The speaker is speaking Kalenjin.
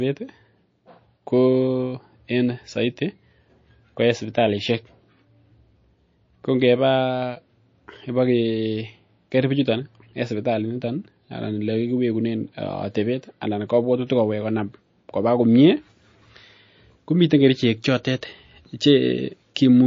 ih , ko en saiti ko en sibitalishek ko ngeba kibageker bichuton en sipitali anan ibakeker komiten kerichek chotet chekimuchi